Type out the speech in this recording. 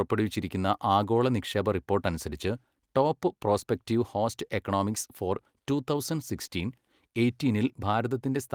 പുറപ്പെടുവിച്ചിരിക്കുന്ന ആഗോള നിക്ഷേപ റിപ്പോട്ടനുസരിച്ച് top prospective host economies for two thousand sixteen, എയ്റ്റീനിൽ ഭാരതത്തിന്റെ